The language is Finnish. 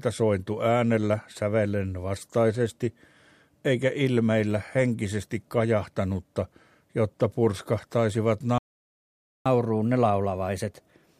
riitasointu äänellä sävellen vastaisesti, eikä ilmeillä henkisesti kajahtanutta, jotta purskahtaisivat nauruun ne laulavaiset –